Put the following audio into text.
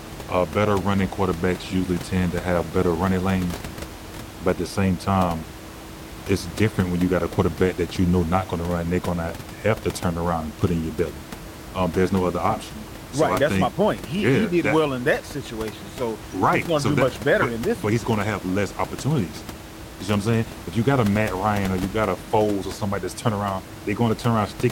Uh, better running quarterbacks usually tend to have better running lanes, but at the same time, it's different when you got a quarterback that you know not going to run. They're going to have to turn around and put in your belly. Um, there's no other option. So right, I that's think, my point. He, yeah, he did that, well in that situation, so right. he's going to so do that, much better but, in this. But one. he's going to have less opportunities. You see what I'm saying? If you got a Matt Ryan or you got a Foles or somebody that's turn around, they're going to turn around, stick